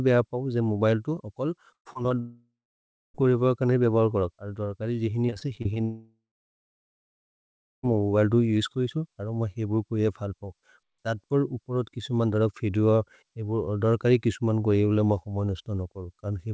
ब कि ब इस।